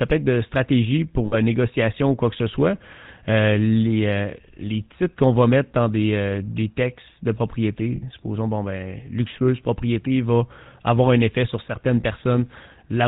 peut être de stratégie pour euh, négociation ou quoi que ce soit. Euh, les, euh, les, titres qu'on va mettre dans des, des, textes de propriété, supposons, bon, ben, luxueuse propriété va avoir un effet sur certaines personnes, la